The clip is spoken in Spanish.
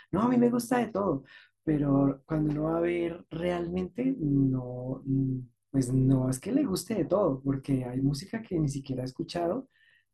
no, a mí me gusta de todo, pero cuando uno va a ver realmente, no, mm, pues no es que le guste de todo, porque hay música que ni siquiera he escuchado